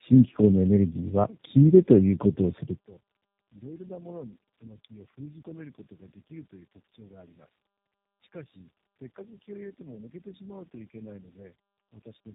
新機構のエネルギーは気入れということをするといろいろなものにその気を封じ込めることができるという特徴があります。しかしせっかく気を入れても抜けてしまうといけないので私の